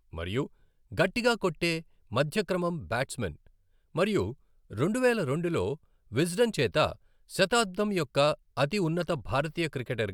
మరియు గట్టిగా కొట్టే మధ్య క్రమం బ్యాట్స్ మన్ మరియు రెండువేల రెండులో విజ్డెన్ చేత శతాబ్దం యొక్క అతిఉన్నత భారతీయ క్రికెటర్